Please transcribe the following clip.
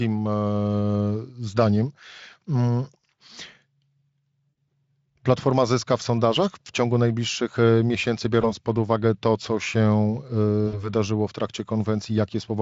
zdaniem. Mm. Platforma zyska w sondażach w ciągu najbliższych miesięcy, biorąc pod uwagę to, co się wydarzyło w trakcie konwencji, jakie słowa